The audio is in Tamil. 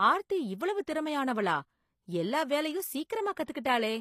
ஆர்த்தி இவ்வளவு திறமையானவளா?! எல்லா வேலையும் சீக்கிரமாக கத்துக்கிட்டாளே!